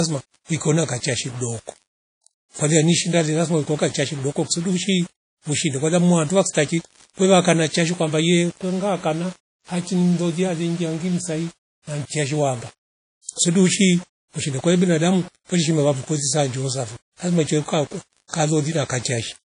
lazima uwikona kachia shimvudoko falia ni shinda le lazima ikoka cha shi kdoko kusudi vushi ushinde kwaza muwa staki kwevaka na shaju kwamba kwenga kana achi ni mlolia aliengia ngim sahi na njesche wamba kusudi ushi- ushinde kwa hio binadamu weshimume vamkosa saa njoo safo lazima chiwe kwakwa kaloli na kashashi